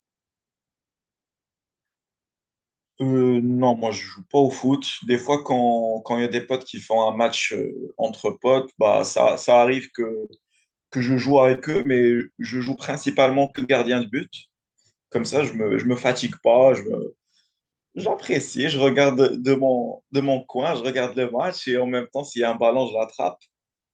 Euh, non, moi je joue pas au foot. Des fois, quand quand il y a des potes qui font un match euh, entre potes, bah ça, ça arrive que, que je joue avec eux, mais je joue principalement que gardien de but. Comme ça, je me, je me fatigue pas, je me- j'apprécie, je regarde de, de mon, de mon coin, je regarde le match et en même temps, s'il y a un ballon, je l'attrape.